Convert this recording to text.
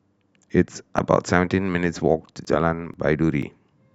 it's about seventeen minutes' walk to Jalan Baiduri